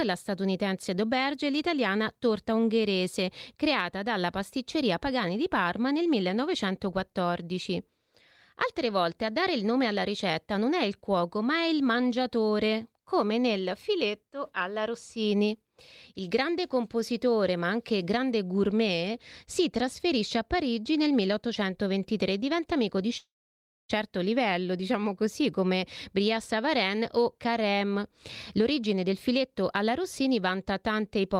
la statunitense Doberge e l'italiana torta ungherese, creata dalla pasticceria Pagani di Parma nel 1914. Altre volte a dare il nome alla ricetta non è il cuoco, ma è il mangiatore, come nel filetto alla Rossini. Il grande compositore, ma anche grande gourmet, si trasferisce a Parigi nel 1823 e diventa amico di certo livello, diciamo così, come Bria Savarin o Carême. L'origine del filetto alla Rossini vanta tante